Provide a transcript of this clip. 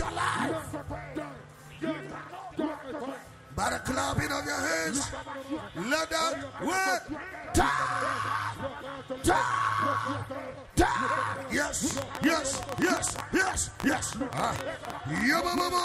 your life. By the clapping of your hands, let that word die. Die. Die. Yes, yes, yes, yes, yes. Ah. Yababamos.